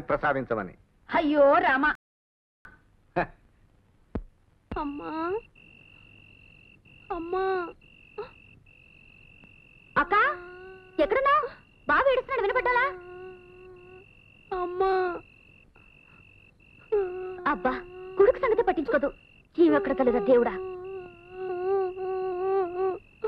ప్రసాదించమని అయ్యో రామా అమ్మా అమ్మా అక్క ఎక్కడున్నా బాబు ఏడుస్తున్నాడు వినపడ్డాలా అమ్మా అబ్బా కొడుకు సంగతి పట్టించుకోదు ఈమెక్కడ తల్లిరా దేవుడా